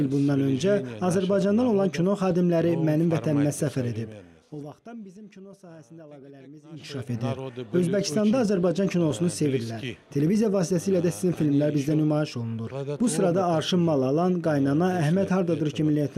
il bundan öncə Azərbaycandan olan kino xadimləri mənim vətənimə səfər edib. O vaxtdan bizim kino sahəsində əlaqələrimiz inkişaf edir. Özbəkistanda Azərbaycan kinosunu sevirlər. Televiziya vasitəsilə də sizin filmlər bizdə nümayiş olunur. Bu sırada Arşın Malalan, Qaynana, Əhməd Hardadır kimi lentləri